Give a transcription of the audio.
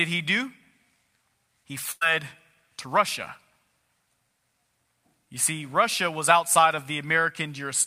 did he do? He fled to Russia. You see, Russia was outside of the American